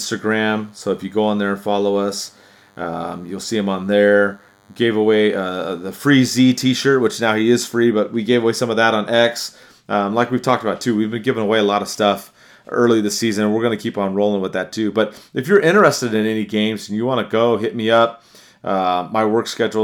Instagram. So if you go on there and follow us, um, you'll see them on there. Gave away uh, the free Z t shirt, which now he is free, but we gave away some of that on X. Um, like we've talked about too, we've been giving away a lot of stuff early this season, and we're going to keep on rolling with that too. But if you're interested in any games and you want to go, hit me up. Uh, my work schedule